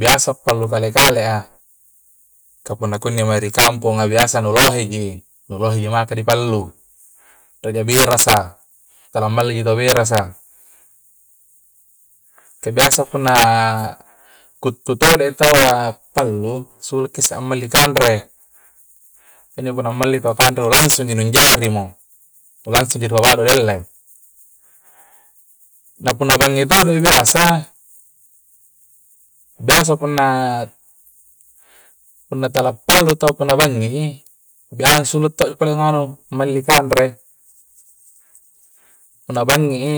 biasa pallu kale-kale, kah punna kinni mae ri kamponga biasa nu lohe ji, nuloheji maka dipallu rie ji berasa, tala malli jaki taua berasa kah biasa punna kuttu todoi taua pallu, suluki isse malling kanre na inni punna malli taua kanre nu langsungji nun jari mo nu lansung ri warung dilellei na punna banging todo i biasa, biasa punna tala pallu taua punna banging i biasa intu ansulu todo punna nganu malli kanre punna banging i